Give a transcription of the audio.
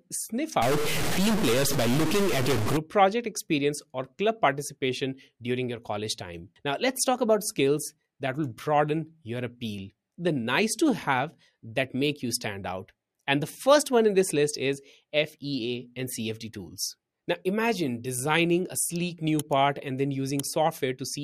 sniff out team players by looking at your group project experience or club participation during your college time. Now, let's talk about skills that will broaden your appeal, the nice to have that make you stand out. And the first one in this list is FEA and CFD tools. Now imagine designing a sleek new part and then using software to see